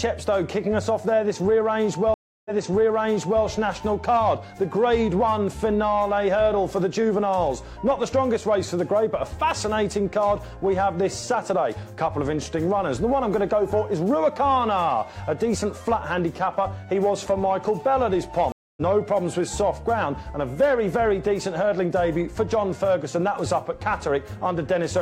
Chepstow, kicking us off there, this rearranged Welsh national card, the Grade 1 finale hurdle for the juveniles. Not the strongest race for the grade, but a fascinating card we have this Saturday. A couple of interesting runners. The one I'm going to go for is Ruacana, a decent flat handicapper. He was for Michael Bell at his pomp. No problems with soft ground, and a very, very decent hurdling debut for John Ferguson. That was up at Catterick under Denis